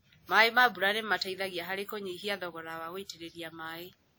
Maĩ ma mbura nĩ mateithagia harĩ kũnyihia thogora wa gũitĩrĩria maĩ.